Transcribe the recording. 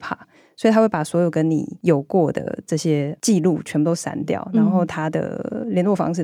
怕，所以他会把所有跟你有过的这些记录全部都删掉，然后他的联络方式